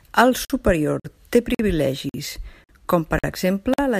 El superior té privilegis, com per exemple la